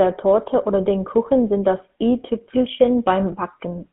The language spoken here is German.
der Torte oder den Kuchen sind das I-Tüpfelchen beim Backen.